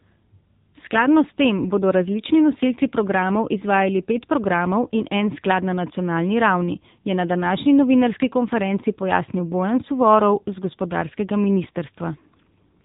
Skladno s tem bodo različni nosilci programov izvajali pet programov in en sklad na nacionalni ravni, je na današnji novinarski konferenci pojasnil Bojan Suvorov z gospodarskega ministrstva.